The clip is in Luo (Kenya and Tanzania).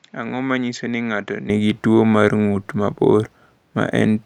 Ang’o ma nyiso ni ng’ato nigi tuwo mar ng’ut mabor, ma en